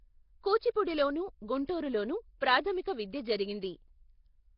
కూచిపూడి లోను, గుంటూరు లోను, ప్రాథమిక విద్య జరిగింది.